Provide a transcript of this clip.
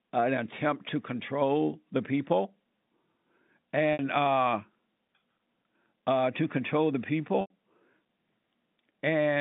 uh, an attempt to control the people and uh, uh, to control the people. And